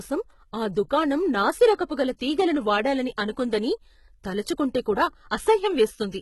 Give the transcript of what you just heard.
కోసం ఆ దుకాణం నాసిరకపు గల తీగలను వాడాలని అనుకుందని తలుచుకుంటే కూడా అసహ్యమేస్తుంది.